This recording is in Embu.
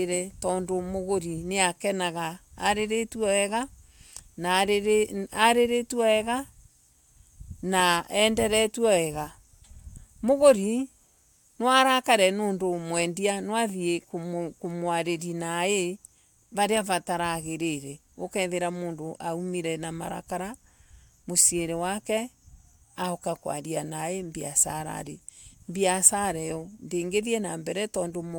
Tondu muguri niakenagoriria ariritwe wegu na enderetwe wega. Muguri niarakwe niundu mwendia niathii kumwariria nai varia vataragirire ukethira mundu aumire na marakara muciiri wake guku kuoria nai mbiasarari. Mbiasara iyo ndingithii na mbere tondu